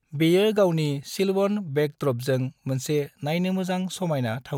बेयो गावनि सिल्वन बेकद्रपजों मोनसे नायनो मोजां समायना